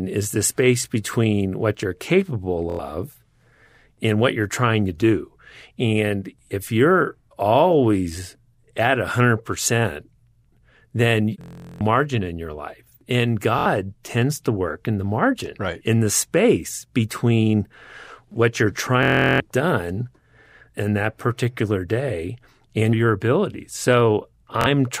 is the space between what you're capable of and what you're trying to do. And if you're always at 100%, then margin in your life. And God tends to work in the margin, right. in the space between what you're trying get done in that particular day and your abilities. So I'm